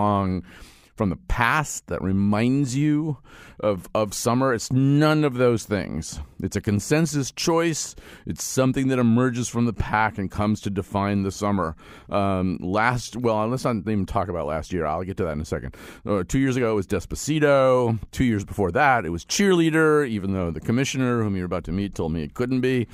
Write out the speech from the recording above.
song from the past that reminds you of, of summer. It's none of those things. It's a consensus choice. It's something that emerges from the pack and comes to define the summer. Um, last, well, let's not even talk about last year. I'll get to that in a second. Uh, two years ago, it was Despacito. Two years before that, it was Cheerleader, even though the commissioner, whom you're about to meet, told me it couldn't be.